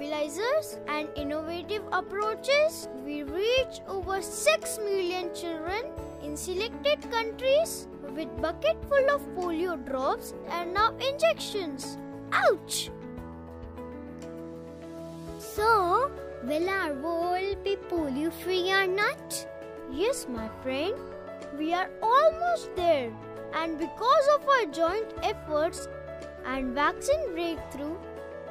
mobilizers and innovative approaches, we reach over 6 million children in selected countries with bucket full of polio drops and now injections. Ouch! So, will our world be polio free or not? Yes, my friend. We are almost there. And because of our joint efforts and vaccine breakthrough,